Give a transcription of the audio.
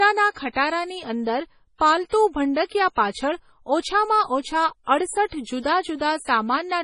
કચરાના ખટારાની અંદર પાલતું ભંડકીયા પાછળ ઓછામાં ઓછા અડસઠ જુદા જુદા સામાનના